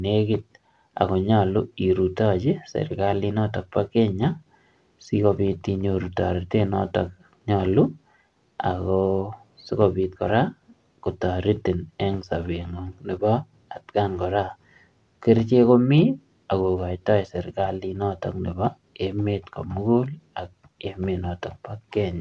nekit akonyolu irutochi serikilat notok bo Kenya, sikobit inyoru toretet notok nyolu, ako asikobit kora kotoretin eng' sobet ng'ung atkaan kora. Kerichek komii, akokotoi kora serikalit notok emet ko mugul ak emet notok bo Kenya